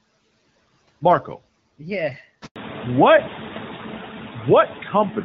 Marco. Yeah what what company,